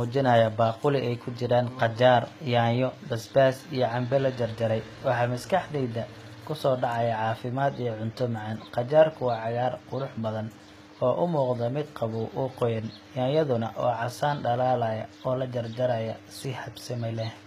muujinaya baaquli ay ku jiraan qajaar, yaanyo, basbaas iyo cambe la jarjaray, waxa maskaxdayda ku soo dhacaya caafimaad iyo cunto macaan. Qajaarku waa cagaar qurux badan oo u muuqda mid qabow oo qoyan, yaanyaduna waa casaan dhalaalaya oo la jarjaray si habsami leh.